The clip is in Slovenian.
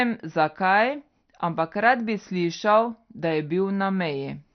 vem, zakaj, ampak rad bi slišal, da je bil na meji.